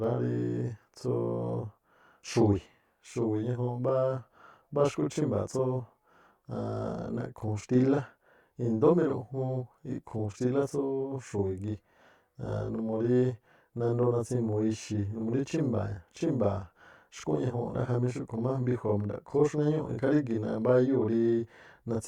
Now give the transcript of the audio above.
rá ríí tsúú xu̱wi̱, xu̱wi̱ ñajuun mbáá xkúꞌ chímba̱a̱ tsú naꞌkhuu̱n aanꞌ xtílá, i̱ndóó miruꞌjun ikhuu̱n xtílá tsú xu̱wi̱ gii̱, numuu rí nandoo natsimuu̱ ixi̱ numuu rí chímba̱a̱, chímba̱a̱ xkuꞌ ñajuu̱nꞌ rá, jamí xúkhu̱ má mbiꞌjua̱ mindaꞌkhoo ú xŋáñuu̱ꞌ, ikhaa rígi̱ꞌ nambáyuu̱ rí